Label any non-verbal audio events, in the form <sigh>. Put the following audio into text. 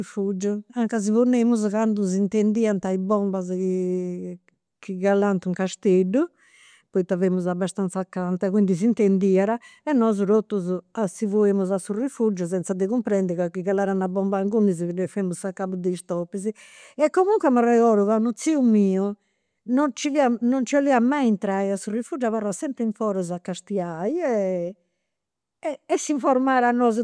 rifugiu, a ca si ponemus candu s'intendiant i' bombas chi <hesitation> chi calant in Casteddu, poita femus abastanza acanta, quindi s'intendiat <unintelligible> totus si fuemu a su rifugiu senza de cumprendi ca chi calat una bomba inguni si ddoi femu s'acabu de is topis. E comunque m'arregodu ca unu tziu miu non nci <hesitation> non nci 'oliat mai intrai a su rifugiu, abarrat sempri in foras a castiai e <hesitation> s'informat a nosu